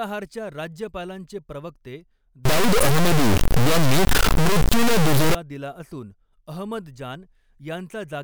कंदाहारच्या राज्यपालांचे प्रवक्ते दाऊद अहमदी यांनी मृत्यूला दुजोरा दिला असून अहमद जान यांचा